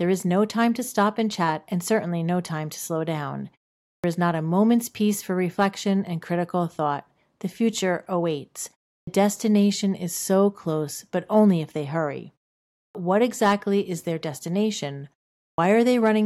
There is no time to stop and chat, and certainly no time to slow down. is not a moment's peace for reflection and critical thought. The future awaits. destination is so close, but only if they hurry. But what exactly is their destination? Why are they running